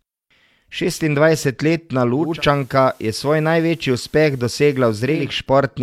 Šestindvajsetletna Lučanka je svoj največji uspeh dosegla v zrelih športnih